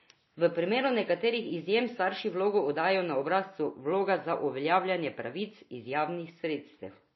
V primeru nekaterih izjem starši vlogo oddajo na obrazcu Vloga za uveljavljanje pravic iz javnih sredstev.